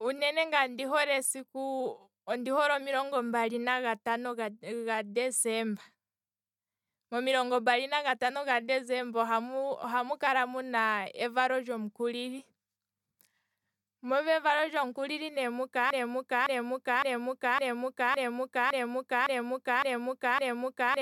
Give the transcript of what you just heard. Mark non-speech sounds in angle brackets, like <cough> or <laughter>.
Uunene ngaye ondi hole esiku, <unintelligible> omilongo mbali naga tanon gadecemba, momilongo mbali naga tano gadecemba ohamu ohamu kala muna evalo lyomukulili, mo mevalo lyomukulili